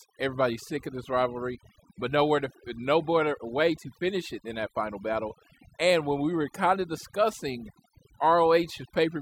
Everybody's sick of this rivalry, but nowhere to no better way to finish it than that final battle. And when we were kind of discussing ROH's pay per